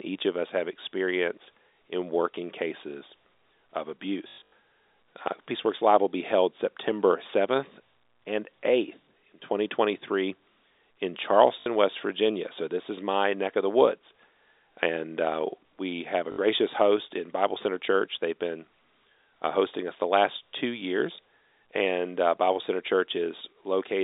each of us have experience in working cases of abuse. Uh, Peaceworks Live will be held September 7th and 8th in 2023 in Charleston, West Virginia. So this is my neck of the woods. And uh, we have a gracious host in Bible Center Church. They've been uh, hosting us the last two years. And uh, Bible Center Church is located